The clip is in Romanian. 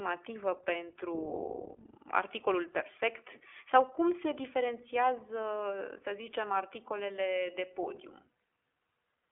aproximativă pentru articolul perfect sau cum se diferențiază, să zicem, articolele de podium?